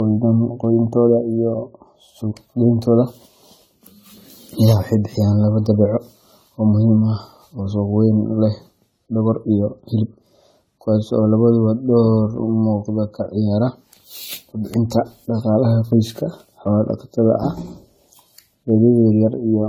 quudintooda iyo suuqgayntooda. Idaha waxay bixiyaan labo badeeco oo muhiim ah oo suuq weyn leh dhogor iyo hilib – kuwaas oo labaduba door muuqda ka ciyaara kobcinta dhaqaalaha qoysaska xoolo-dhaqatada ah, beeraleyda yar yar, iyo